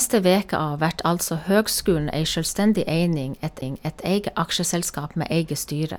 neste veke av vert altså høgskulen ei sjølvstendig eining, eit eige aksjeselskap med eige styre.